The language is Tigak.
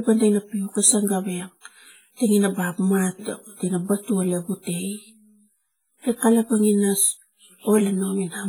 lipa na ina piu kasang gawek tangina bap mat ina batuale na butai rik kalapang ina oli nomino,